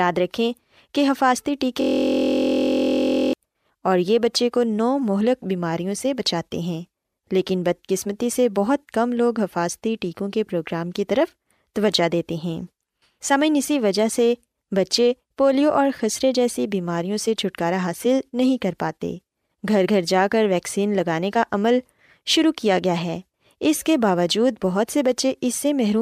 یاد رکھیں کہ حفاظتی ٹیکے اور یہ بچے کو نو مہلک بیماریوں سے بچاتے ہیں لیکن بدقسمتی سے بہت کم لوگ حفاظتی ٹیکوں کے پروگرام کی طرف توجہ دیتے ہیں سمن اسی وجہ سے بچے پولیو اور خسرے جیسی بیماریوں سے چھٹکارا حاصل نہیں کر پاتے گھر گھر جا کر ویکسین لگانے کا عمل شروع کیا گیا ہے اس کے باوجود بہت سے بچے اس سے محروم